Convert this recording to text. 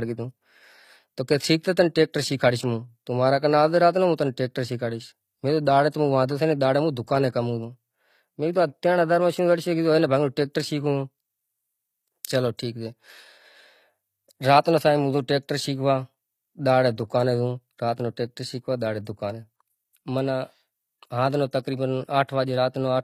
شیکھاڑکدھوں۔ تو کے ٹھیک چھے تنے ہوں ٹیکٹر شیکھاڑیش موں۔ تو مارا کن آجے رات نو ہوں تنے ٹریکٹر شیکھاڑیش۔ مے کدھوں ڈاڑھے ہوں آووں پر ڈاڑھے ہوں دکانے کم ہوں چھوں۔ مے کدھو آ ترن ہزار شو شکھاڑشے اینا بہانے ٹریکٹر شیکھوں۔ چلو ٹھیک سے۔ رات نا صاحب ہوں گیو ٹریکٹر شیکھوا ڈاڑھے دکانے ہاوں رات نا ٹریکٹر شیکھوا ڈاڑھے دکانے معنی ہاندھ نو تقریباّّ آتھ واجے رات نو آٹھ